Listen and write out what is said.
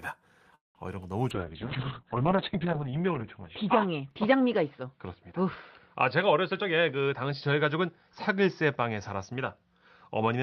어, 이런 거 너무 좋아요, 그죠? 얼마나 창피하면 익명을 요청하시죠? 비장해, 아! 비장미가 있어. 그렇습니다. 우후. 아, 제가 어렸을 적에 그 당시 저희 가족은 사글세 방에 살았습니다. 어머니는